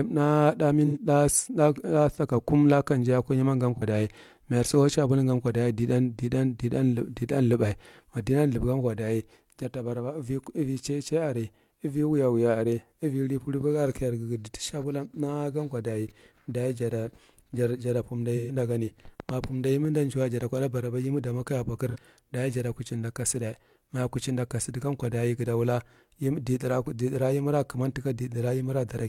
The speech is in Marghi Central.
umthah thāgth min thāgth saka kunga laa jaye kuyeman kodaye majar sihau shabula ko daye dine dan dihe dom luba ma dinom lub gan ko daye jar ta baraba uvi chai chai ara uvi waya wuya are uvi libu libu ga are ka jar guguffi tishabulan thāgth gan ko daye ja ta pumda dagane ma ja pumda yemida daye jata kodda baraba dame kaja purthkir daye jata kuchinsd ka sidar ma ja kuchinda ka sida gan ko daye gata wula yemi dihedira yemira kunma tika dihedira yemira kunuma tika